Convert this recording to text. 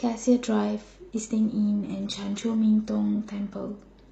Cassia Drive Istay Inn and Chan Chor Min Tong Temple